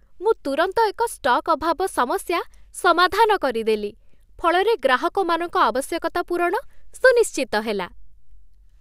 ମୁଁ ତୁରନ୍ତ ଏକ ଷ୍ଟକ୍ ଅଭାବ ସମସ୍ୟା ସମାଧାନ କରିଦେଲି, ଫଳରେ ଗ୍ରାହକମାନଙ୍କ ଆବଶ୍ୟକତା ପୂରଣ ସୁନିଶ୍ଚିତ ହେଲା।